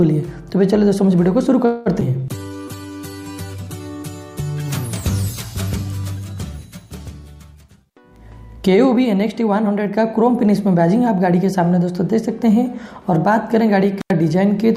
भूलिए तो फिर चलिए दोस्तों हम इस वीडियो को शुरू करते हैं K U V N X T one hundred का क्रोम फिनिश में बैजिंग आप गाड़ी के सामने दोस्तों देख सकते हैं और बात करें गाड़ी डिजाइन की